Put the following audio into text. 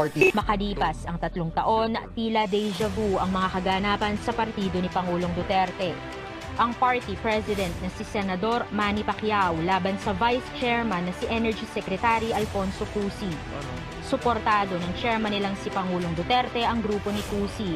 Party. Makalipas ang tatlong taon, tila deja vu ang mga kaganapan sa partido ni Pangulong Duterte ang party president na si Senador Manny Pacquiao laban sa vice chairman na si Energy Secretary Alfonso Cusi. Suportado ng chairman nilang si Pangulong Duterte ang grupo ni Cusi